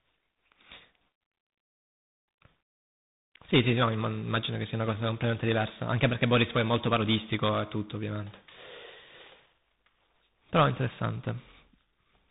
Sì, sì, no, imma- immagino che sia una cosa completamente diversa, anche perché Boris poi è molto parodistico e tutto, ovviamente. Però è interessante.